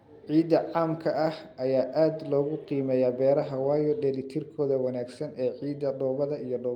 Ciidda caamka ah ayaa aad loogu qiimeeyaa beeraha, waayo dheellitirkooda wanaagsan ee ciidda, dhoobada iyo